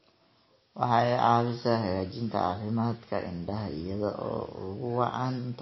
Waxay caawisaa hagaajinta caafimaadka indhaha iyada oo ay ugu wacan